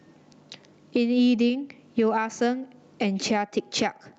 Ying E Ding Yeo Ah Seng and Chia Tee Chiak